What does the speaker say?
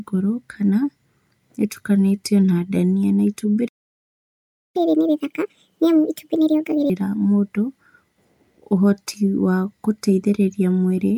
kana rĩtukanĩtio na ndania. Na itumbĩ rĩrĩ nĩ rĩthaka, nĩ amu itumbĩ nĩrĩongagĩrĩra mũndũ ũhoti wa gũteithĩrĩria mwĩrĩ